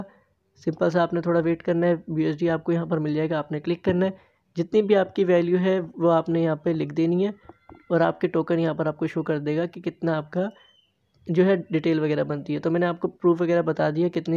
simple सा आपने थोड़ा वेट करना है बी आपको यहाँ पर मिल जाएगा आपने क्लिक करना है जितनी भी आपकी वैल्यू है वो आपने यहाँ पे लिख देनी है और आपके टोकन यहाँ पर आपको शो कर देगा कि कितना आपका जो है डिटेल वगैरह बनती है तो मैंने आपको प्रूफ वगैरह बता दिया कितनी